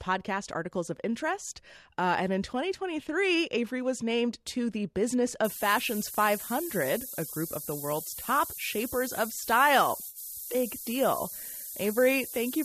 podcast Articles of Interest. Uh, and in 2023, Avery was named to the Business of Fashion's 500, a group of the world's top shapers of style. Big deal. Avery, thank you